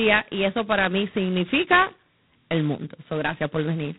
y eso para mí significa el mundo. So, gracias por venir.